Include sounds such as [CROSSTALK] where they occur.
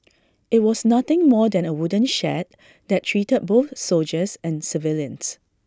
[NOISE] IT was nothing more than A wooden shed that treated both soldiers and civilians